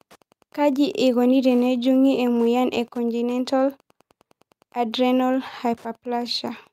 Kaji eikoni tenejungi emoyian e congenital adrenal hyperplasia?